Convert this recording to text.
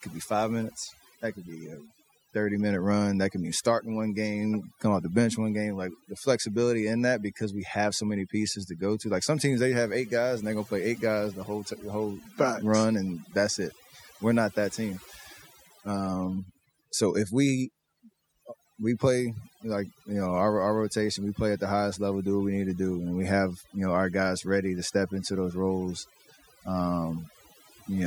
could be five minutes, that could be a 30 minute run. That can mean starting one game, come off the bench one game. Like the flexibility in that because we have so many pieces to go to. Like some teams, they have eight guys and they're going to play eight guys the whole, t- the whole run and that's it. We're not that team. Um, so if we, we play like you know our our rotation. We play at the highest level, do what we need to do, and we have you know our guys ready to step into those roles. Um, you